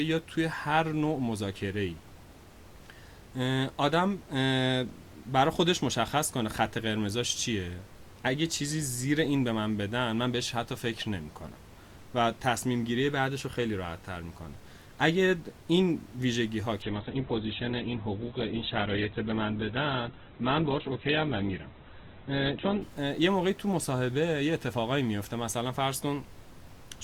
یا توی هر نوع مذاکره ای آدم برای خودش مشخص کنه خط قرمزاش چیه اگه چیزی زیر این به من بدن من بهش حتی فکر نمی کنم و تصمیم گیری بعدش رو خیلی راحت تر میکنه اگه این ویژگی ها که مثلا این پوزیشن این حقوق این شرایط به من بدن من باش اوکی و میرم چون یه موقعی تو مصاحبه یه اتفاقایی میفته مثلا فرض کن